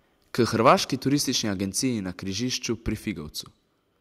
K hrvaški turistični agenciji na križišču pri Figovcu.